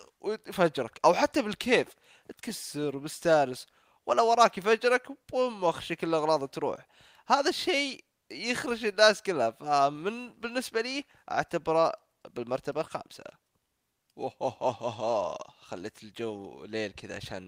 ويفجرك او حتى بالكيف تكسر ومستانس ولا وراك يفجرك بوم اخش كل الاغراض تروح هذا الشيء يخرج الناس كلها فمن بالنسبه لي اعتبره بالمرتبه الخامسه خليت الجو ليل كذا عشان